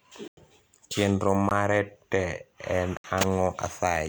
chenro mare te en ang`o asayi